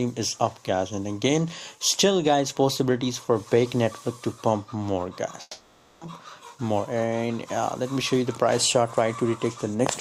is up guys and again still guys possibilities for bake network to pump more guys more and uh, let me show you the price chart right to detect the next